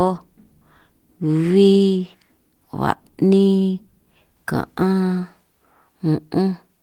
bbi, ba'nin, ka'an, un'unj,